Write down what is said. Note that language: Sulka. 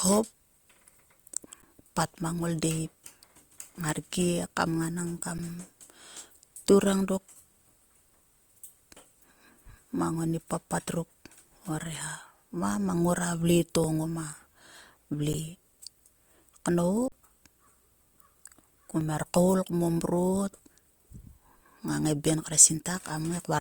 hop kpat mang ngodeip. kngarkie kmanag kam turang dok mang oni papat ruk o reha va mang ngora vle to ngoma vle. Knop kom herâ koul momorot ngang e ben kre sinta kam ngai